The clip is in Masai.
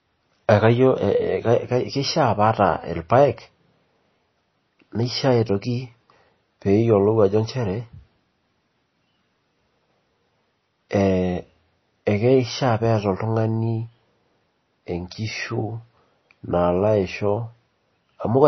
kishaa pee aata ilpayek, nishaa aitoki pee eyiolou inchere, ekishaa pee eta oltungani enkishu,